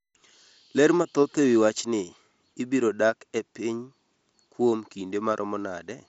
ler mathoth e wachni, Ibiro dak e piny kuom kinde maromo nade?